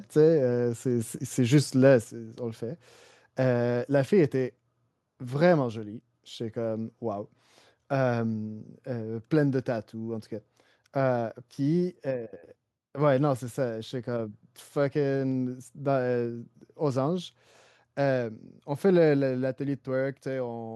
tu sais, euh, c'est c'est- c'est juste là, c'est- on le fait. Euh, la fille était vraiment jolie. J'étais comme, wow. Euh, euh, pleine de tatous, en tout cas. Euh, puis, euh, ouais, non, c'est ça. J'étais comme, fucking, dans- euh, aux anges euh, on fait le- le- l'atelier de twerk, tu sais, on,